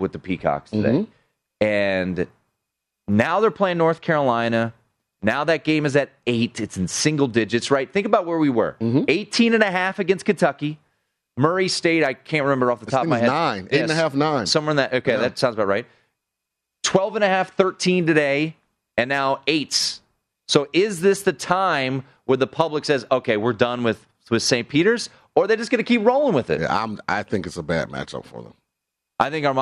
with the Peacocks today. Mm-hmm. And now they're playing North Carolina. Now that game is at eight. It's in single digits, right? Think about where we were mm-hmm. 18 and a half against Kentucky. Murray State, I can't remember off the this top of my head. Nine, yes. eight and a half, nine. Somewhere in that. Okay, yeah. that sounds about right. 12 and a half, 13 today, and now eights so is this the time where the public says, okay, we're done with, with St. Peter's, or are they just going to keep rolling with it? Yeah, I'm, I think it's a bad matchup for them. I think